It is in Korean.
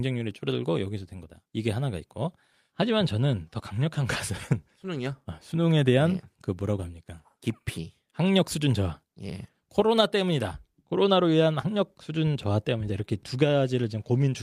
경쟁률이 줄어들고 여기서 된 거다. 이게 하나가 있고 하지만 저는 더 강력한 가설은 수능이요? 아, 수능에 대한 예. 그 뭐라고 합니까? 깊이 학력 수준 저하. 예. 코로나 때문이다. 코로나로 인한 학력 수준 저하 때문에 이렇게 두 가지를 지금 고민